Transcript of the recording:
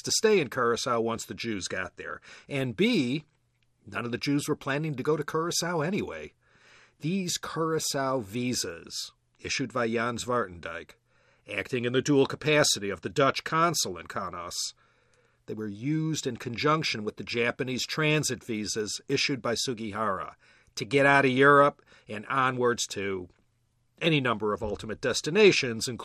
to stay in Curacao once the Jews got there, and B, none of the Jews were planning to go to Curacao anyway. These Curacao visas issued by Jan Zwartendijk, acting in the dual capacity of the Dutch consul in Kaunas. They were used in conjunction with the Japanese transit visas issued by Sugihara to get out of Europe and onwards to any number of ultimate destinations,